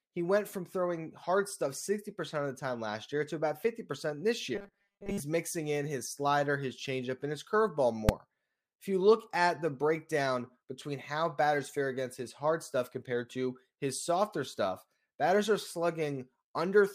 he went from throwing hard stuff 60% of the time last year to about 50% this year. And he's mixing in his slider, his changeup, and his curveball more if you look at the breakdown between how batters fare against his hard stuff compared to his softer stuff, batters are slugging under